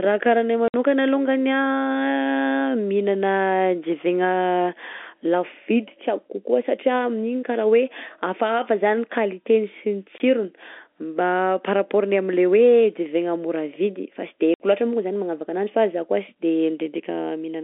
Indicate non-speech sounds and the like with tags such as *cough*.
Raha karaha anahy manokana alongany anh *hesitation* mihignagna divaigna lafo vidy tiako kokoa satria amin'iny karaha hafahafa zany ny qualité-ny sy ny tsirony, mba par rapport ny am'lay hoe divaigna mora vidy fa sy de haiko loatra monko zany magnavaka ananzy fa za koa sy de ndraindraika mihinana